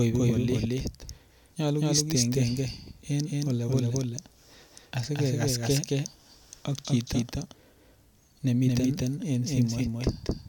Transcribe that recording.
koibu bolet nyolu kisten ge en Ole bole asi kegas ge ak chito nemiten en simoit